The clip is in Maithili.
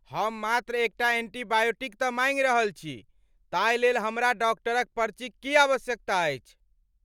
हम मात्र एकटा एंटीबायोटिक तँ माँगि रहल छी! ताहिलेल हमरा डाक्टरक पर्चीक की आवश्यकता अछि?